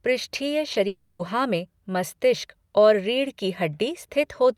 पृष्ठीय शरीर गुहा में मस्तिष्क और रीढ़ की हड्डी स्थित होती